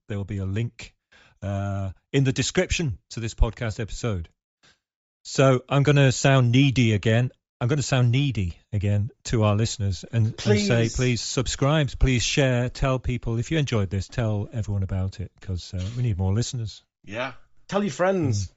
there will be a link uh, in the description to this podcast episode. So I'm going to sound needy again. I'm going to sound needy again to our listeners and, please. and say, please subscribe, please share, tell people if you enjoyed this, tell everyone about it because uh, we need more listeners. Yeah, tell your friends,